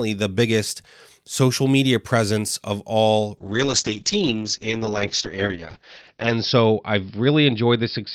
the biggest social media presence of all real estate teams in the Lancaster area. And so I've really enjoyed the success,